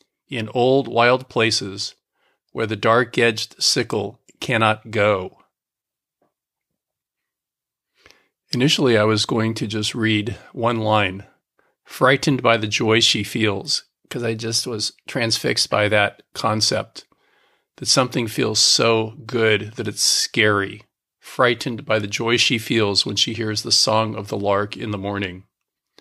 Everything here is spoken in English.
in old wild places where the dark edged sickle cannot go. Initially, I was going to just read one line frightened by the joy she feels, because I just was transfixed by that concept that something feels so good that it's scary, frightened by the joy she feels when she hears the song of the lark in the morning.